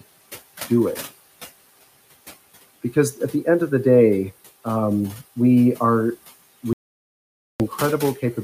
do it. Because at the end of the day, um, we are we incredible